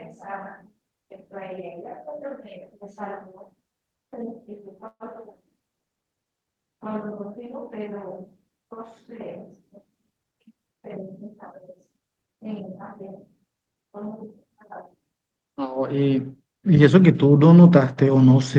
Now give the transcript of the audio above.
No, y, y eso que tú no notaste o no